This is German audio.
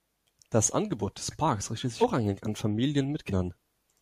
Das Angebot des Parks richtet sich vorrangig an Familien mit Kindern.